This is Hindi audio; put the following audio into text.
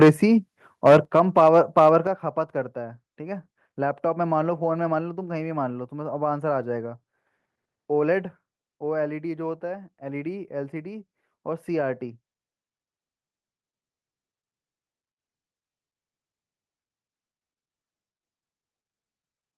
एक्यूरेसी और कम पावर पावर का खपत करता है ठीक है लैपटॉप में मान लो फोन में मान लो तुम कहीं भी मान लो तुम्हें अब आंसर आ जाएगा ओलेड ओ एलईडी जो होता है एलईडी एलसीडी और सीआरटी